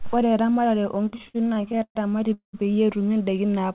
Ore eramatare oonkishu naa keramati peyie etumi ndaikin